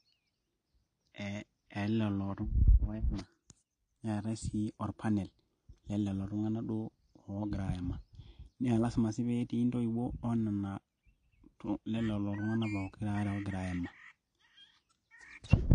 ee eelelo tung'anak ooyama neetai sii orpanel eelelo tung'anak duo oogira aayama naa lazima sii peetio intoiwuo onena olelo tung'anak pokira are oogira aayama .